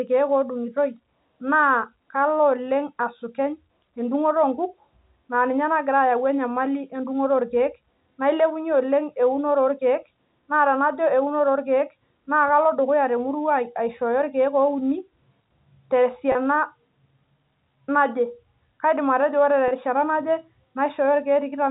irkeek odung'itoi naa kalo oleng' asukeny endung'oto onkuk naaninye nagira ayau enyamali endung'oto orkeek nailepunye oleng' eunore orkeek naa tenajo eunore orkeek naakalo dukuya temuruai aishooyo irkeek ouni tesiana naje. Kaidim atejo ore terishata naje naishooyo irkeek tikitam